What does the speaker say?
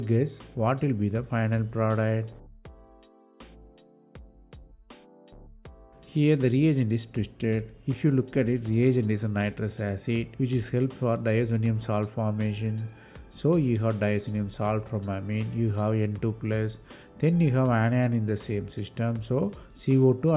guess what will be the final product. Here the reagent is twisted. If you look at it, reagent is a nitrous acid which is helped for diazonium salt formation. So you have diazonium salt from amine, you have N2 plus, then you have anion in the same system. So CO2